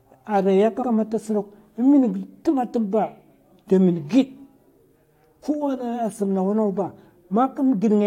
Arai ya kamata sdok, in min gid tma tm'ba da mingid. kowa sam nawa nawa ba, ma gid ngaya